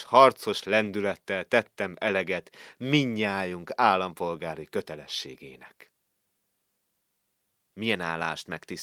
harcos lendülettel tettem eleget minnyájunk állampolgári kötelességének. Milyen állást,